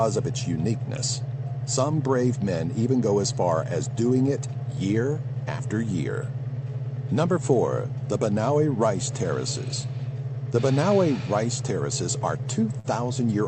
of its uniqueness. Some brave men even go as far as doing it year after year. Number 4. The Banawe Rice Terraces. The Banawe rice terraces are 2,000 year